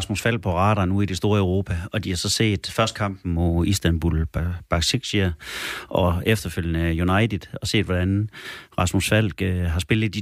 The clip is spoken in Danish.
Rasmus Fald på radar nu i det store Europa, og de har så set først kampen mod Istanbul Başakşehir og efterfølgende United, og set hvordan Rasmus Falk øh, har spillet de